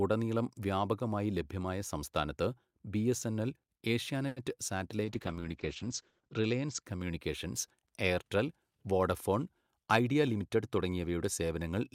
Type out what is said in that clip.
ഉടനീളം വ്യാപകമായി ലഭ്യമായ സംസ്ഥാനത്ത്, BSNL, Asianet satellite communications, Reliance communications, Airtel, Vodafone Idea limited തുടങ്ങിയവയുടെ സേവനങ്ങൾ